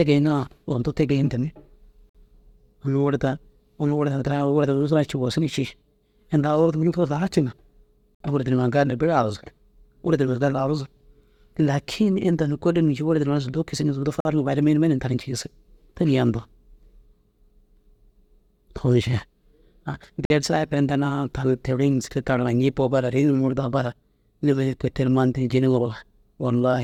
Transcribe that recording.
gee noo zundun te geendimi unnu wurda unnu wurda ntiraa wurda nusre na cii wussu na cii inda agu ini saga ciiŋa wurde numa gali dir biri azu wurde numa gali dir azu lakin inda kôlunum ñiŋa wurde numa zundu gisiŋi zundu fariŋi badin mii numa indar na ñigisig te na yanda. a dêri sakid inda na tan toore mîšikila taru na jii pot ari na murdaa bara kôi te ru maa ni jîi n iŋoo wallahi